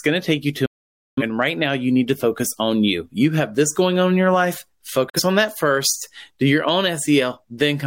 going to take you too And right now, you need to focus on you. You have this going on in your life. Focus on that first, do your own SEL, then come